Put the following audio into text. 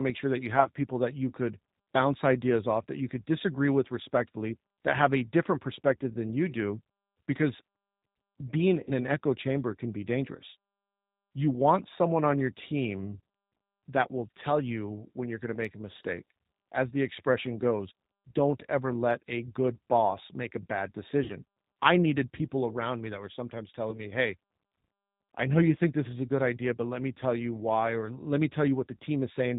make sure that you have people that you could bounce ideas off, that you could disagree with respectfully, that have a different perspective than you do, because being in an echo chamber can be dangerous. You want someone on your team that will tell you when you're going to make a mistake. As the expression goes, don't ever let a good boss make a bad decision. I needed people around me that were sometimes telling me, hey, I know you think this is a good idea, but let me tell you why, or let me tell you what the team is saying